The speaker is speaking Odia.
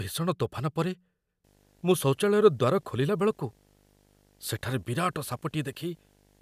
ଭୀଷଣ ତୋଫାନ ପରେ, ମୁଁ ଶୌଚାଳୟର ଦ୍ୱାର ଖୋଲିଲା ବେଳକୁ ସେଠାରେ ବିରାଟ ସାପଟିଏ ଦେଖି